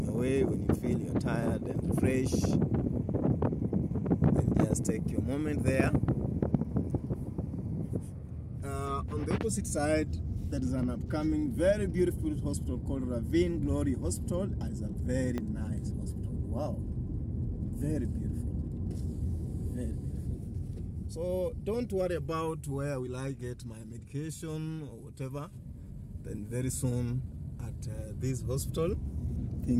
your way when you feel you're tired and refreshed. And just take your moment there. Uh, on the opposite side, there is an upcoming very beautiful hospital called Ravine Glory Hospital. It's a very nice hospital. Wow. Very beautiful. Very beautiful. So don't worry about where will I get my medication or whatever. Then very soon at uh, this hospital, things